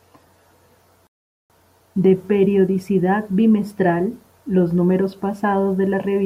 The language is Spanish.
De periodicidad bimestral, los números pasados de la